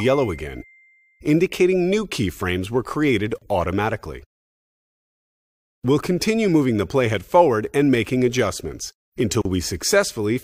yellow again, indicating new keyframes were created automatically. We'll continue moving the playhead forward and making adjustments until we successfully